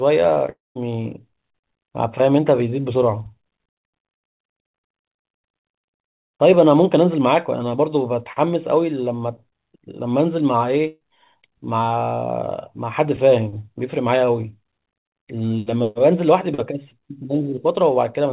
شوية جسمي فاهم انت بيزيد بسرعة طيب انا ممكن انزل معاك انا برضو بتحمس قوي لما لما انزل مع ايه مع مع حد فاهم بيفرق معايا قوي لما بنزل لوحدي بكسل بنزل فتره وبعد كده ما